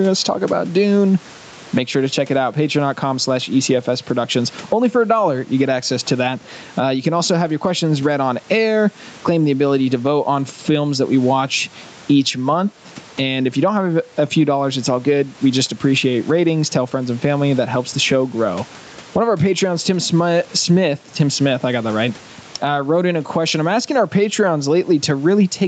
us talk about Dune, make sure to check it out. Patreon.com slash ECFS Productions. Only for a dollar, you get access to that. Uh, you can also have your questions read on air, claim the ability to vote on films that we watch each month. And if you don't have a few dollars, it's all good. We just appreciate ratings. Tell friends and family that helps the show grow. One of our Patreons, Tim Smith, Tim Smith, I got that right, uh, wrote in a question. I'm asking our Patreons lately to really take